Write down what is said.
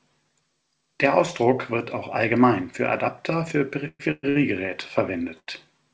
Der Ausdruck wird auch allgemein für Adapter für Peripheriegeräte verwendet.